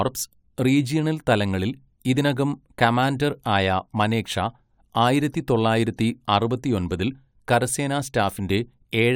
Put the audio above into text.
corps, regional തലങ്ങളിൽ ഇതിനകം commander ആയ മനേക്ഷാ ആയിരത്തി തൊള്ളായിരത്തി അറുപത്തിയൊമ്പതിൽ കരസേനാ സ്റ്റാഫിന്റെ